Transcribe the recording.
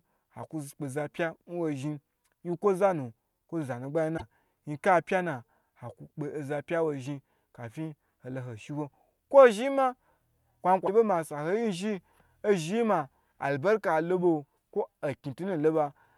ha ku kpeze wo zhni, nyi kwo za na kwo za nu gbayi nu n haku kpe za pya wo zhni, yinka pya na haku kpe za pya yi zhni kafin holo hoi shiwo kwo zhni nna, kwa zhni bo ma n zhi, zhi yima anaberika lolo kwo okni tunu lobo